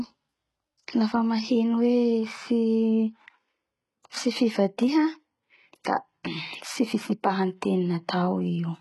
ny hoe fahatokisa nolo amy nao zany fahatokisa apetrakinolo amy tegna fa fa tsy hamitaky tsy hamitaky anolo igny ategna sady tsy hivadiky aminazy